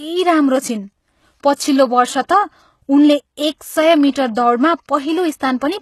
राम्रो छिन्। पछिल्लो वर्ष त उनले एक सय मिटर दौडमा पहिलो स्थान पनि